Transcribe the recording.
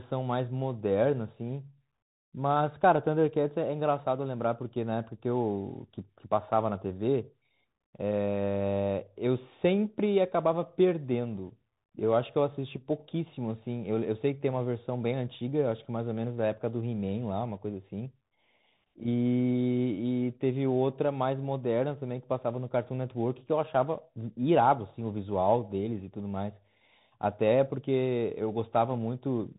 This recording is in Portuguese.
versão mais moderna, assim. Mas, cara, Thundercats é, é engraçado lembrar, porque na época que eu que, que passava na TV, eh, eu sempre acabava perdendo. Eu acho que eu assisti pouquíssimo, assim. Eu, eu sei que tem uma versão bem antiga, eu acho que mais ou menos da época do He-Man lá, uma coisa assim. E, e teve outra mais moderna também que passava no Cartoon Network, que eu achava irado, assim, o visual deles e tudo mais. Até porque eu gostava muito,